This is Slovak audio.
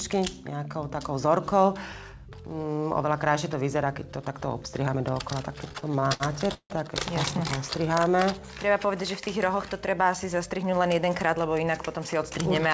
nejakou takou zorkou. Mm, oveľa krajšie to vyzerá, keď to takto obstriháme dookola. Tak to máte, tak Jasne. to Treba povedať, že v tých rohoch to treba asi zastrihnúť len jedenkrát, lebo inak potom si odstrihneme